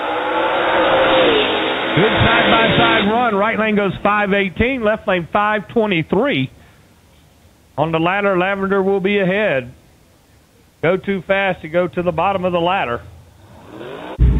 Good side-by-side run. Right lane goes 518, left lane 523. On the ladder, Lavender will be ahead. Go too fast to go to the bottom of the ladder. All